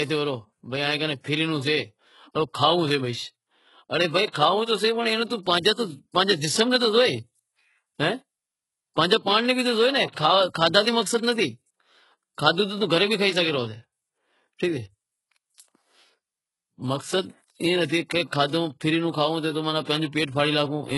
زاتو پرہو، بس کھانوڑو سے، اڑے بھائی کھانوڑو تو سئے پر توں پانجے جسم ناں تو زوئے، پانجے پانڑ ناں بھی زوئے ناں کادہا تھی مقصد نتھی، کھادہا تو توں گھرے بھی کھائیں شگیں تو، ٹھیک اے، مقصد ای نتھی کہ کھادہو فری رو کھانڑو شے تو پانجو پیٹ فاڑی ناکھوں، ای